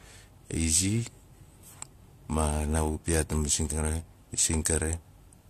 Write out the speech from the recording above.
izi maa naagu piyaat masing kare masing kare,